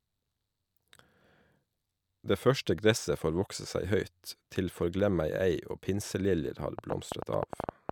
Det første gresset får vokse seg høyt, til forglemmegei og pinseliljer har blomstret av.